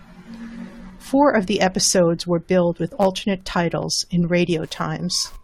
Four of the episodes were billed with alternate titles in "Radio Times".